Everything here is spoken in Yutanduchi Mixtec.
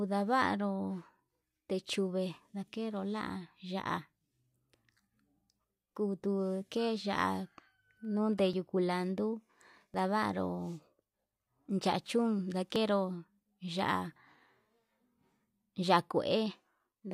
ndavaru techuve ndakenro la'a ya'á kutuu ke ya'á, nundeyu kulandu lavanru ya'a chún ndakenro ya'á kue